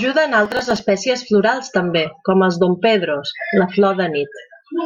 Ajuden altres espècies florals també, com els dompedros, la flor de nit.